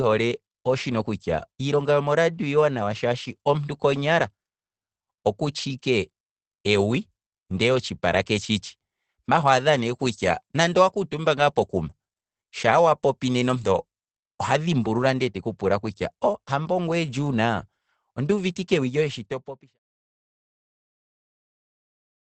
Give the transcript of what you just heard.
ndihole oshino kutya, iilonga yomo radio iiwanawa shaashi omuntu konyala okutshi ike ewi ndele otshipala ketshitshi, mpa hwaadha ne kuty, nande owa kuutumba ngaa pokuma, shaa wapopi nena omuntu oha dhimbulula nde teku pula kutya, oo, hamba ongwee juna, onduuvite ike ewi lyohe shito popi shaashi omuntu otshipala tshohe ketshitshi, owo ike uuwanawa